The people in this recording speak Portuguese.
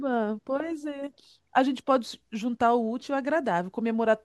pois é. A gente pode juntar o útil ao agradável, comemorar